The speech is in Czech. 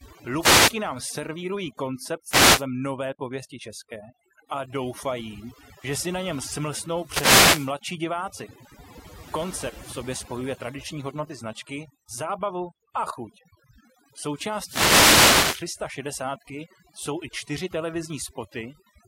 Lupínky nám servírují koncept s názvem Nové pověsti české a doufají, že si na něm smlsnou především mladší diváci. Koncept v sobě spojuje tradiční hodnoty značky, zábavu a chuť. Součástí klasické 360 jsou i čtyři televizní spoty,